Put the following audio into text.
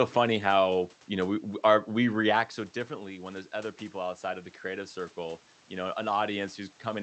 so funny how you know we are we react so differently when there's other people outside of the creative circle. You know, an audience who's coming in there